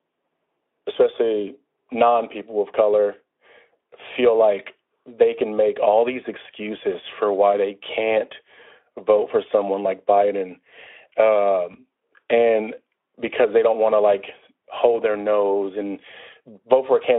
especially non people of color, feel like they can make all these excuses for why they can't vote for someone like Biden. Um, and because they don't want to like hold their nose and vote for a candidate